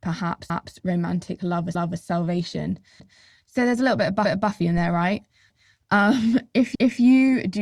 perhaps romantic love as salvation. So there's a little bit of Buffy in there, right? Um, if you do